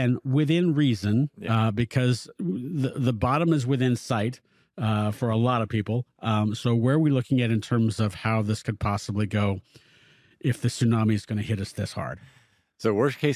within reason, yeah. uh, because the the bottom is within sight. Uh, for a lot of people. Um, so, where are we looking at in terms of how this could possibly go if the tsunami is going to hit us this hard? So, worst case